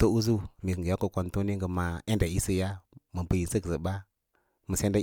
usu mee ngən yau mee ngə kon tone ngə maꞌâ yaɗda yisiya ma mbə yin səksəba me